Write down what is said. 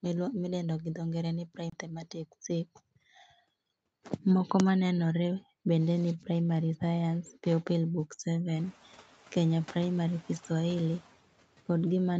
midendoni gi dho ngere ni Primary Mathematics six, moko manenore bende ni primary science pupil book seven, Kenya primary Kiswahili kod gima